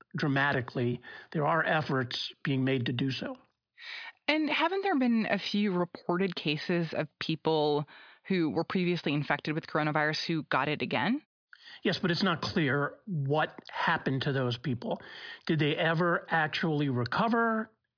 dramatically. There are efforts being made to do so. And haven't there been a few reported cases of people who were previously infected with coronavirus who got it again? Yes, but it's not clear what happened to those people. Did they ever actually recover?